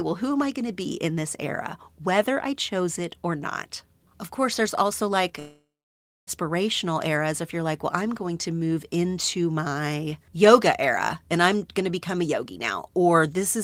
well, who am I going to be in this era, whether I chose it or not? Of course, there's also like aspirational eras, if you're like, well, I'm going to move into my yoga era and I'm going to become a yogi now, or this is